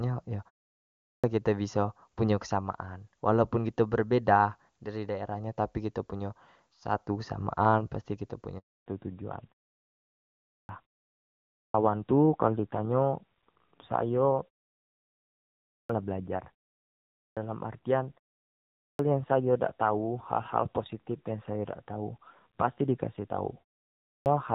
nyo yah, kito biso punyo kesamaan walaupun kito berbeda daerah nyo tapi kito tu punyo satu tujuan lah kawan tu kalau di tanyo sayo lah belajar, dalam artian yang sayo dak tua, hal-hal positif yang sayo dak tau pasti di kasih tau nyo